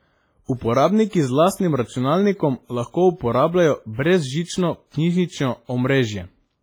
Uporabniki z lastnim računalnikom lahko uporabljajo brezžično knjižnično omrežje.